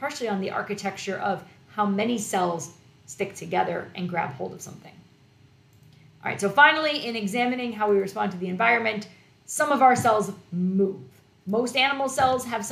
partially on the architecture of how many cells stick together and grab hold of something. All right, so finally, in examining how we respond to the environment, some of our cells move. Most animal cells have